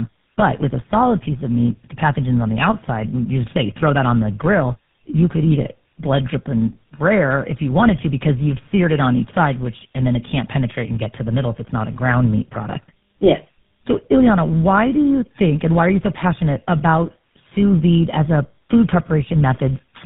But with a solid piece of meat, the pathogens on the outside, you say you throw that on the grill, you could eat it blood dripping rare if you wanted to because you've seared it on each side, which and then it can't penetrate and get to the middle if it's not a ground meat product. Yes. So, Ileana, why do you think and why are you so passionate about sous vide as a food preparation method